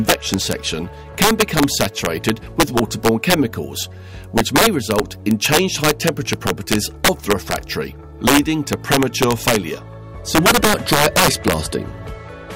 convection section can become saturated with waterborne chemicals, which may result in changed high temperature properties of the refractory, leading to premature failure. So what about dry ice blasting?